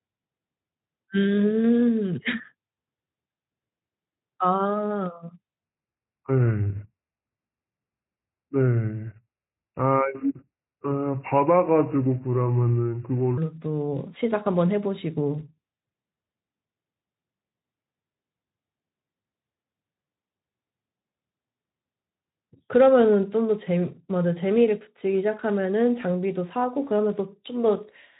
음, 아, 네, 네. 아, 이제 아, 받아가지고 그러면은 그걸로 또 시작 한번 해보시고. 그러면은 좀 더 재미, 맞아, 재미를 붙이기 시작하면은 장비도 사고 그러면서 좀 더